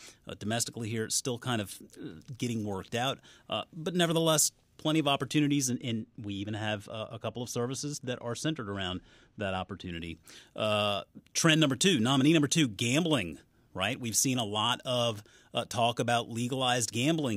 Uh, domestically here, it's still kind of uh, getting worked out, uh, but nevertheless. Plenty of opportunities, and, and we even have uh, a couple of services that are centered around that opportunity. trend number two, nominee number two, gambling right? We've seen a lot of uh, talk about legalized gambling